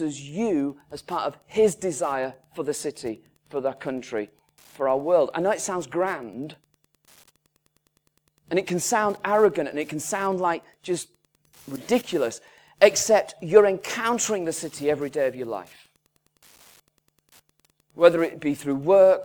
you as part of his desire for the city, for the country, for our world. I know it sounds grand, and it can sound arrogant, and it can sound like just ridiculous, except you're encountering the city every day of your life. Whether it be through work,